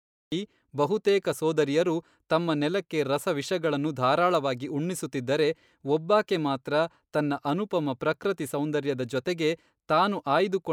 ಬಹುತೇಕ ಸೋದರಿಯರು ತಮ್ಮ ನೆಲಕ್ಕೆ ರಸವಿಷಗಳನ್ನು ಧಾರಾಳವಾಗಿ ಉಣ್ಣಿಸುತ್ತಿದ್ದರೆ, ಒಬ್ಬಾಕೆ ಮಾತ್ರ ತನ್ನ ಅನುಪಮ ಪ್ರಕೃತಿ ಸೌಂದರ್ಯದ ಜತೆಗೆ ತಾನು ಆಯ್ದುಕೊಂಡ